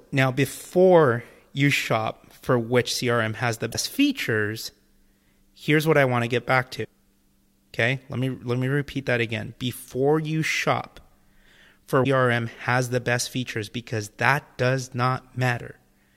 now before you shop for which CRM has the best features, here's what I want to get back to. Okay, let me let me repeat that again. Before you shop for CRM has the best features because that does not matter.